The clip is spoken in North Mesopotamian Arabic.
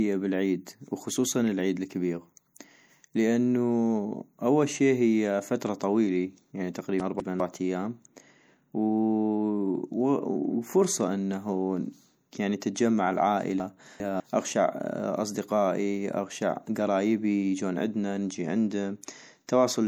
هي بالعيد، وخصوصا العيد الكبيغ - لانو اول شي هي فترة طويلي ، يعني تقريبا اربعة ايام وو فرصة انه تجمع العائلة، اغشع اصدقائي، اغشع كرايبي يجون عدنا نجي عندم، التواصل